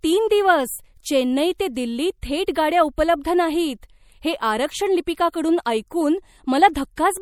तीन दिवस चेन्नई ते दिल्ली थेट गाड्या उपलब्ध नाहीत हे आरक्षण लिपिकाकडून ऐकून मला धक्काच